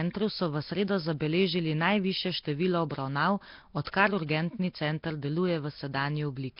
centru so v sredo zabeležili najvišje število obravnav, odkar urgentni center deluje v sedanji obliki.